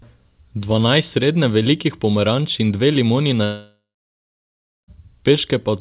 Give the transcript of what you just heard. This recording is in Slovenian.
Dvanajst srednje velikih pomaranč in dve limoni peške pa